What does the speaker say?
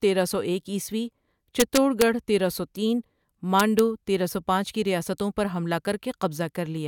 تیرہ سو ایک عیسوی، چتور گڑھ تیرہ سو تین، مانڈو تیرہ سو پانچ کی ریاستوں پر حملہ کر کے قبضہ کر لیا ۔